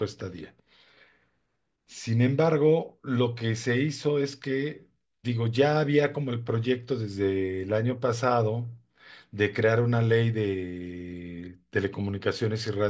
estadía. Sin embargo, lo que se hizo es que, digo, ya había como el proyecto desde el año pasado de crear una ley de telecomunicaciones y